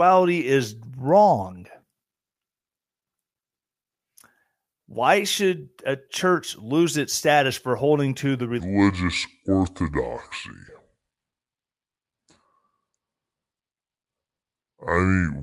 is wrong. Why should a church lose its status for holding to the religious orthodoxy? I mean,